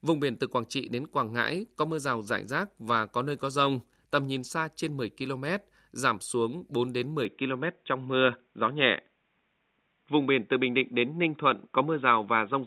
Vùng biển từ Quảng Trị đến Quảng Ngãi có mưa rào rải rác và có nơi có rông, tầm nhìn xa trên 10 km, giảm xuống 4 đến 10 km trong mưa, gió nhẹ. Vùng biển từ Bình Định đến Ninh Thuận có mưa rào và rông rải rác,